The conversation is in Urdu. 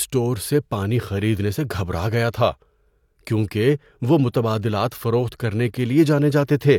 اسٹور سے پانی خریدنے سے گھبرا گیا تھا کیونکہ وہ متبادلات فروخت کرنے کے لیے جانے جاتے تھے۔